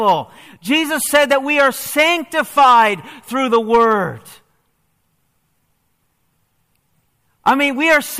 Jesus said that we are sanctified through the Word. I mean, we are